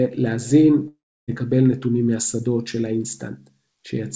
ולהזין ולקבל נתונים מהשדות של האינסטנט שיצרנו.